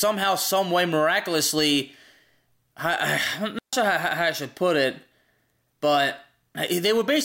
somehow, some way, miraculously. I, am sure how, how I should put it, but they would